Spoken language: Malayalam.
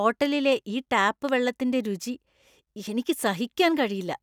ഹോട്ടലിലെ ഈ ടാപ്പ് വെള്ളത്തിന്‍റെ രുചി എനിക്ക് സഹിക്കാൻ കഴിയില്ല,